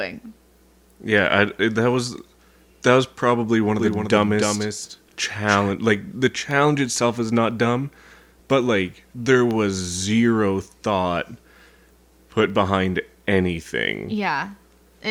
Yeah, I, that was that was probably one of the dumbest challenge. Like the challenge itself is not dumb, but like there was zero thought put behind anything. Yeah.